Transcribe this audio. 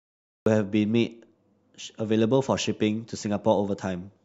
will have been made available for shipping to Singapore over time